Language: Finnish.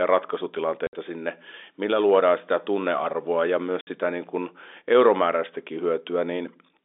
ratkaisutilanteita sinne, millä luodaan sitä tunnearvoa ja myös sitä niin kuin euromääräistäkin hyötyä, niin